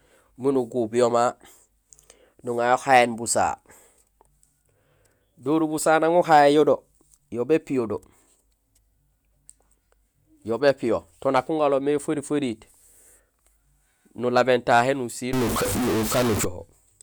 miin ugub yo ma, nuŋa yo uhayéén busaha. Doru busaha nang uhayéén do, yo bépiyo do. Yo bépiyo to nang uŋanlomé feriit feriit nulabéén tahé nusiil nukaan nucoho.